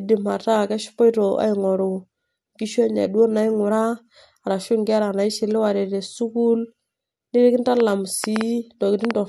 idim ataa kepoito aing'oru nkishu enye duo naing'ura, arashu nkera naishiliwate tesukuul, nikintalam sii ntokiting